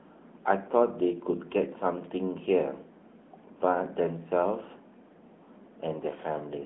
I thought they could get something here but themselves and their families